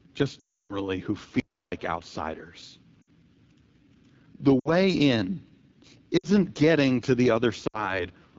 just generally who feel like outsiders the way in isn't getting to the other side